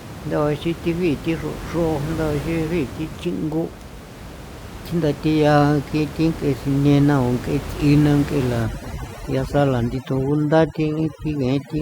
ndaxin thi jio thi xro xrondayee jii thi chji'ingo thjinthatea yaa kin thi sinenau unke tsiina keela yasa la litho gunda thi thi ngee thi